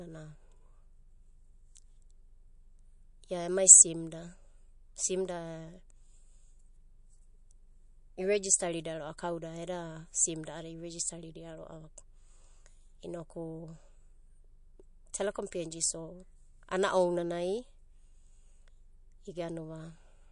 ia emai simda. Sim da iregistaridia ro'ava kauda eda sim da iregista ro'ava. Inoku telekom PNG ana ounanai